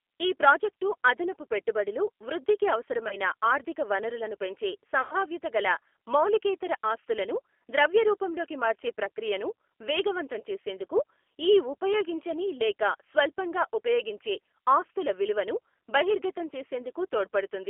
ఈ ప్రాజెక్టు అదనపు పెట్టుబడులు, వృద్ధికి అవసరమైన ఆర్థిక వనరులను పెంచే సంభావ్యతగల మౌలికేతర ఆస్తులను ద్రవ్య రూపంలోకి మార్చే ప్రక్రియను వేగవంతం చేసేందుకు, ఈ ఉపయోగించని లేక స్వల్పంగా ఉపయోగించే ఆస్తుల విలువను బహిర్గతం చేసేందుకు తోడ్పడుతుంది.